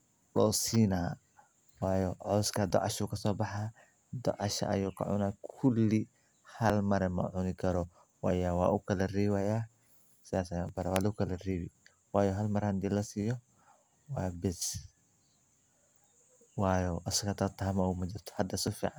dhoosiina. Waayo. Cawska doocashu kasoo baxaa. Doocashu ayuu ka cunaa kulii. Hal maray macnuuni karo. Wayaa waa u kala riwayaa sida sayn u baraa waa la kala riwayee. Waayo hal mar han jil la siiyo. Way bisi. Waayo asagata taama u majiyo. Hadda si fiican